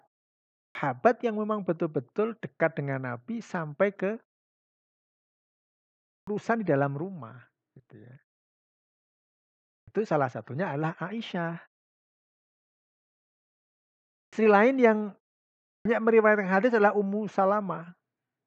sahabat yang memang betul-betul dekat dengan Nabi sampai ke urusan di dalam rumah, gitu ya. Yaitu salah satunya adalah Aisyah. Gitu. Istri lain yang banyak meriwayatkan hadis adalah Ummu Salamah.